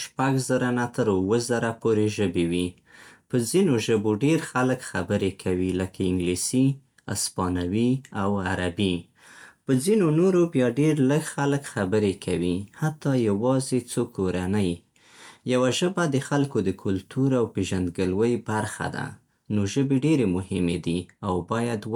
شپږ زره نه تر اووه زره پورې ژبې وي. په ځینو ژبو ډېر خلک خبرې کوي، لکه انګلیسي، اسپانوي، او عربي. په ځینو نورو بیا ډېر لږ خلک خبرې کوي، حتا یوازې څو کورنۍ. یوه ژبه د خلکو د کلتور او پېژندګلوۍ برخه ده. نو ژبې ډېرې مهمې دي او باید